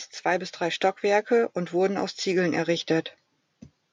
zwei bis drei Stockwerke und wurden aus Ziegeln errichtet.